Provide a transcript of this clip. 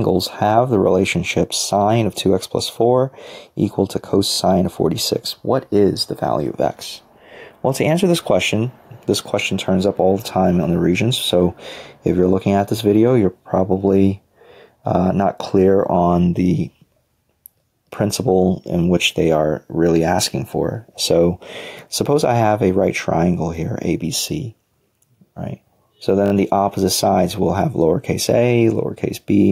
angles have the relationship sine of 2x plus 4 equal to cosine of 46. What is the value of x? Well, to answer this question, this question turns up all the time on the Regents, so if you're looking at this video, you're probably uh, not clear on the principle in which they are really asking for. So suppose I have a right triangle here, ABC, right? So then the opposite sides will have lowercase a, lowercase b,